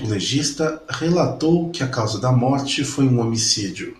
legista relatou que a causa da morte foi um homicídio.